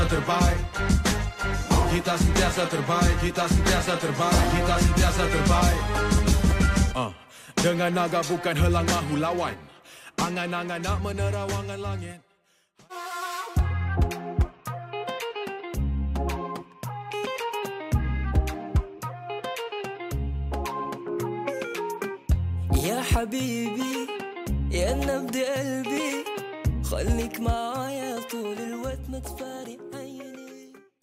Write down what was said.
terbaik Kita sentiasa terbaik, kita sentiasa terbaik, kita sentiasa terbaik uh. Dengan naga bukan helang mahu lawan Angan-angan nak menerawangan langit Ah يا حبيبي يا نبض قلبي خليك معايا طول الوقت ما تفارق